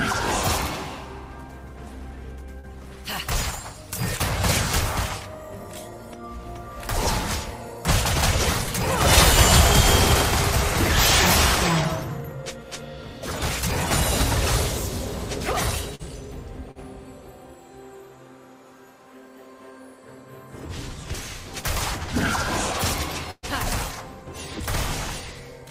you